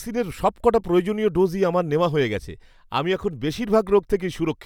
ভ্যাকসিনের সবকটা প্রয়োজনীয় ডোজই আমার নেওয়া হয়ে গেছে। আমি এখন বেশিরভাগ রোগ থেকেই সুরক্ষিত।